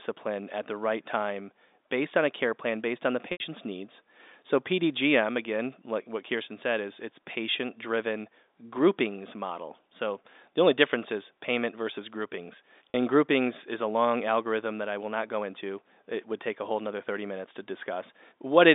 discipline at the right time based on a care plan based on the patient's needs. So PDGM again, like what Kirsten said is it's patient driven groupings model. So the only difference is payment versus groupings. And groupings is a long algorithm that I will not go into. It would take a whole another 30 minutes to discuss. What it